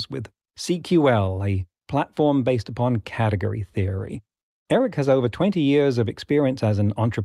with CQL, a platform based upon category theory. Eric has over 20 years of experience as an